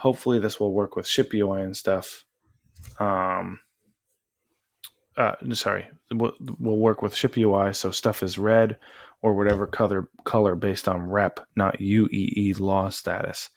Hopefully, this will work with ship UI and stuff. Um, uh, sorry, will we'll work with ship UI, so stuff is red or whatever color color based on rep, not UEE law status.